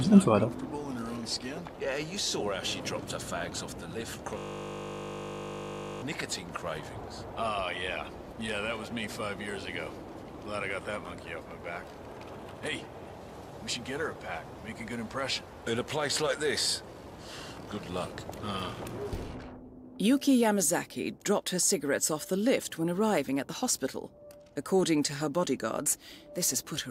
so weiter. Yeah, you saw how she dropped her fags off the lift crossing nicotine cravings. Oh, yeah. Yeah, that was me five years ago. Glad I got that monkey off my back. Hey, we should get her a pack. Make a good impression. At a place like this? Good luck. Uh, Yuki Yamazaki dropped her cigarettes off the lift when arriving at the hospital. According to her bodyguards, this has put her